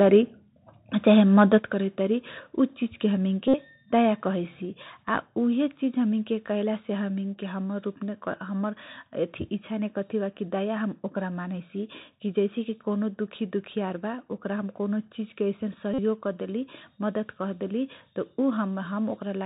चाहे मद्दत करैसी उ चिज के दाया कहैसी उही चिज कैलासे हमर इच्छा मे कथि बाकी दाया ओकरा हामी के मानसि जैसे कौनो दुखी दुखिया हामी के हामी के आदमी के कोनो सहयोग करदेली मद्दत करदेली उ हम ओक्रा